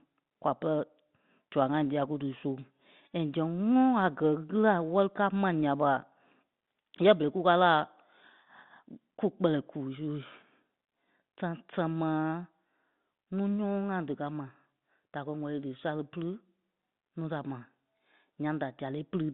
kwa pɛlɛ zua-ŋai dia kú dí zóŋ and zɛŋ ŋɔnɔ a gɛ́ ɣîla a wɛli káa mai nya ɓa yɛɛ berei kúkaa la ku kpɛlɛɛ kuu su. Time támaa nuu nyɔ́mɔɔ-ŋai díkaa mai da kɔ wɛ́li dísale pilii nuu da mai nyaŋ da zale pili